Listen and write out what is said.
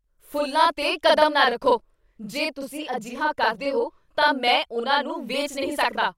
ਫ਼ੁੱਲਾਂ 'ਤੇ ਕਦਮ ਨਾ ਰੱਖੋ! ਜੇ ਤੁਸੀਂ ਅਜਿਹਾ ਕਰਦੇ ਹੋ ਤਾਂ ਮੈਂ ਉਨ੍ਹਾਂ ਨੂੰ ਵੇਚ ਨਹੀਂ ਸਕਦਾ!